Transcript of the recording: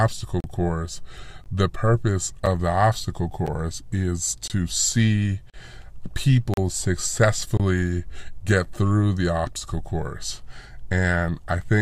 obstacle course, the purpose of the obstacle course is to see people successfully get through the obstacle course. And I think